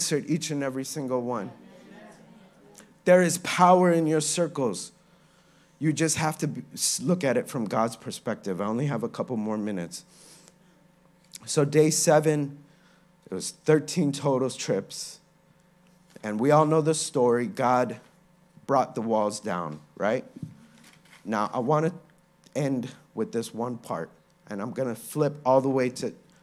answered each and every single one. There is power in your circles. You just have to look at it from God's perspective. I only have a couple more minutes. So, day seven, it was 13 total trips. And we all know the story. God brought the walls down, right? Now, I want to end with this one part, and I'm going to flip all the way to